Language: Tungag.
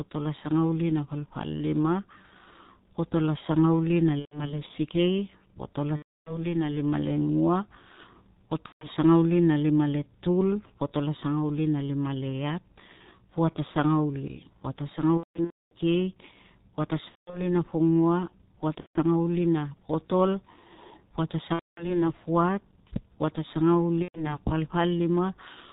potol a sangauli na palpalima, potol a sangauli na le sikei, potol a na lima lengua, potol sangauli na lima le tul, potol a sangauli na lima le iat, puat a sangauli. Puat a sangauli na sikei, puat a sangauli na pongua, puat sangauli na potol, puat a sangauli na puat, puat a sangauli palpalima